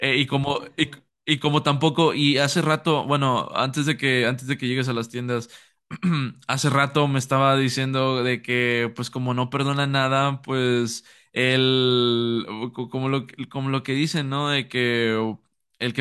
eh, y como, y, y como tampoco, y hace rato, bueno, antes de que, antes de que llegues a las tiendas, hace rato me estaba diciendo de que, pues como no perdona nada, pues el, co- como lo, como lo que dicen, ¿no? De que el que